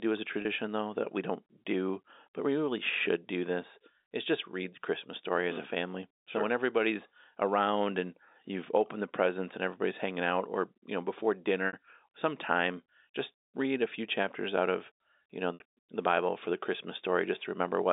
do as a tradition, though, that we don't do, but we really should do this, is just read the Christmas story as mm. a family. So sure. when everybody's around and you've opened the presents and everybody's hanging out, or, you know, before dinner, sometime, just read a few chapters out of, you know, the the Bible for the Christmas story just to remember